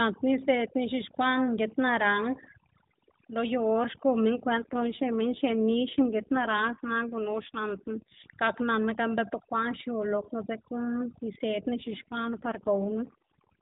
xlaꞌndná iseꞌdná ix̱uxkwaꞌná ngid naranj lo yu or xgu minn kwend loná xneꞌ minn xneꞌ nix ngid naranj nana gunu xlaꞌndná gaknanná gan bepa kwaꞌn xiu lo knu dzekna iseꞌdná ix̱uxkwaꞌnu par gownu.